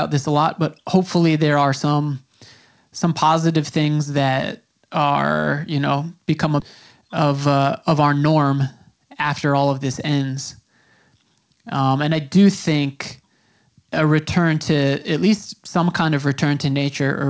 this a lot, but hopefully, there are some some positive things that are you know become a of uh, of our norm after all of this ends. Um, and I do think a return to at least some kind of return to nature or